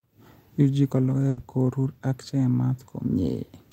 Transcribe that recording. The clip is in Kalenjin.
UG ko logoek ko rur ak che yamaat komnyee.